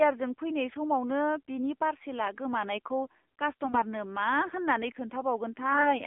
कुरियारजों फैनाय समावनो बिनि पारसेलआ गोमानायखौ कास्ट'मारनो मा होन्नानै खोन्थाबावगोनथाय